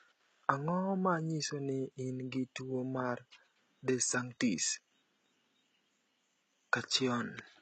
Ang'o ma nyiso ni in gi tuwo mar De Sanctis Cacchione?